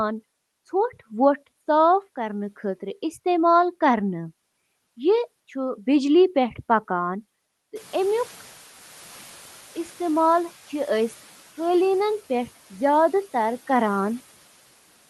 چھِ، چھُ اکھ کیمرا یُس ڈیجیٹل میموری منٛز فوٹو رٹان چھُ۔ ایمِچ کٲم چِھ کُنہِ چیزٕ یا موضوع پیٹھہٕ لائٹ ایکہِ یا زیادٕہ لینزٕ کہِ ذریعہِ کیمراہس منز گزران۔